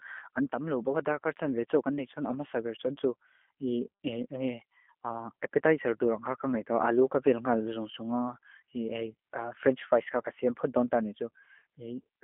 Antam lo bo ka darkar san vez okat nitson ama sagar san tswo. Repetize dhrangar ku meidu, alloo ka fel ngal zoon misonga. Eh, French fries ka kasiem po dondan ito. Y E